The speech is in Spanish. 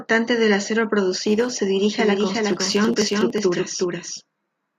importante del acero producido se dirige a la construcción de estructuras.